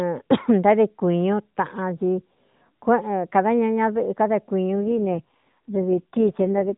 ntáde kuīñu taꞌan ci kkāda ña ñadɨꞌɨ kade kuiñu ñí ne dɨvi tíi tse nkade